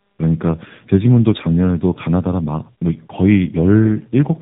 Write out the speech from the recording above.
그러니까 제시문도 작년에도 가나다라 막뭐 거의 17개